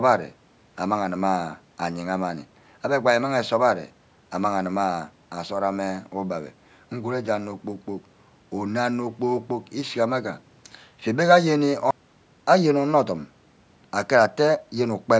arear amang ayima ayigamanni. abe îmang nsup arear amang aduma mme amang asara uba-beh nguraje mme kpor-kpork unie onor kpor-kpor ushimaga shige-bayene. ayen onor ordum akare-atte yene